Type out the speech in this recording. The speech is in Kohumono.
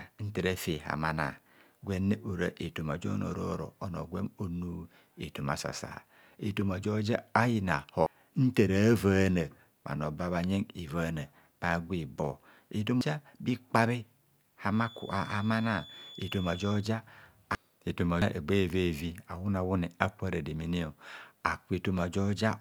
nta rafe hamanar gwennr morora efoma ja onor onubhoro onu efoma a'sasa’ efoma jo ja ayina ntara vana bhanor babhayen evana bhagwa ibor efoma joja bhikpabhe ama kubha ama na, efoma joja efoma bhaegba evrvu awune aku bha rademene aku efoma joja